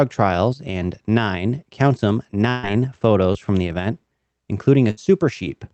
trials and nine, count them, nine photos from the event, including a super sheep.